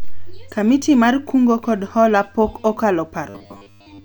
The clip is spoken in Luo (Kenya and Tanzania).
komiti mar kungo kod hola pok okalo paro go